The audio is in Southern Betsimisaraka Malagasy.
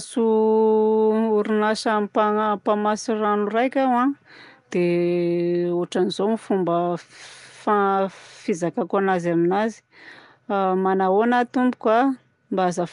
orinasa mpana- mpamatsy rano raika aho a, dia ôtran'izao ny fomba f- fa- fizakako anazy aminazy: "manahoana tompoko a, mba azafady